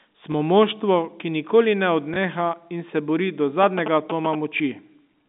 Smo moštvo, ki nikoli ne odneha in se bori do zadnjega atoma moči.